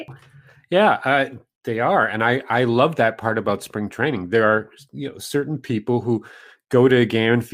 Yeah, uh, they are, and I I love that part about spring training. There are you know certain people who go to a game and